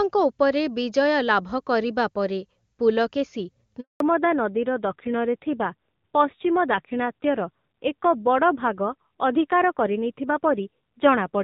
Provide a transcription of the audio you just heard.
ଉପରେ ବିଜୟ ଲାଭ କରିବା ପରେ, ପୁଲକେଶୀ ନର୍ମଦା ନଦୀର ଦକ୍ଷିଣରେ ଥିବା ପଶ୍ଚିମ ଦାକ୍ଷିଣାତ୍ୟର ଏକ ବଡ଼ ଭାଗ ଅଧିକାର କରିନେଇଥିବା ପରି ଜଣାପଡ଼େ